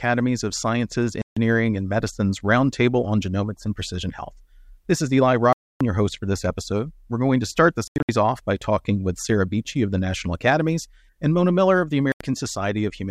Academies of Sciences, Engineering, and Medicine's Roundtable on Genomics and Precision Health. This is Eli Robertson, your host for this episode. We're going to start the series off by talking with Sarah Beachy of the National Academies and Mona Miller of the American Society of Human